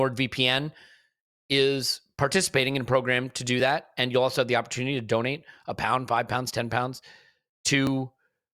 NordVPN is participating in a program to do that. And you'll also have the opportunity to donate a pound, five pounds, 10 pounds to